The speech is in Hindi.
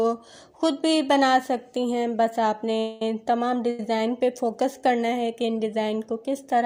खुद भी बना सकती हैं बस आपने तमाम डिज़ाइन पे फोकस करना है कि इन डिज़ाइन को किस तरह